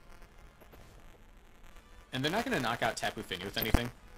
And they're not going to knock out Tapu Fini with anything,